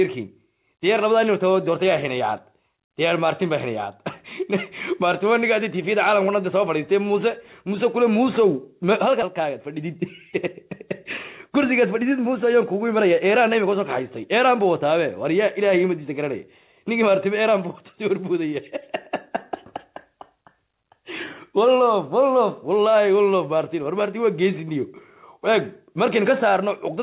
yarkiin diyaar labadaa noorta doortayaa xinaya diyaar martin baa xinayaa martin waniga hadii tvda caalamkuna de soo fadhiistay muuse muuse kule muusow halkaagaan halkaagaad fadhidid kursigaad fadhidid muuse ayaan kugu imanaya eeranna imika soo kaxaystay eeran buu wataabe war yaa ilaahay himadiisa garanaya ninkii martin eeran buu wata si horbuudaya wallof wallof wallaahi wallof martin war martin waa geesiniyo eeg markaynu ka saarno cuqdada